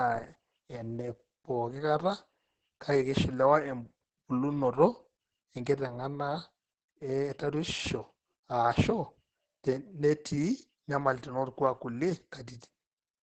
naa enepookikata, kake keishiliwa embulunoto, enkiteng'ena e tarueshisho, o/ashu netii inyamalitin orkuak kulie katitin.